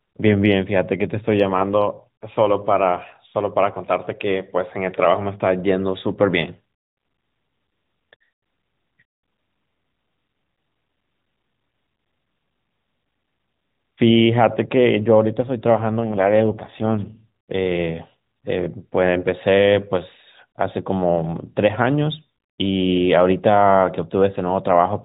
Bien, bien, fíjate que te estoy llamando solo para, solo para contarte que pues en el trabajo me está yendo súper bien. Fíjate que yo ahorita estoy trabajando en el área de educación. Eh, eh, pues empecé pues hace como tres años y ahorita que obtuve este nuevo trabajo